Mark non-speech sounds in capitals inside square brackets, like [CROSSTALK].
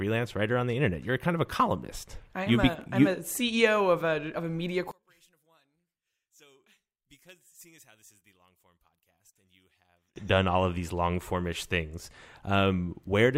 freelance writer on the internet. You're kind of a columnist. I am be, a, I'm you, a CEO of a of a media corporation of one. [LAUGHS] So, because seeing as how this is the long form podcast, and you have done all of these long formish things, um, where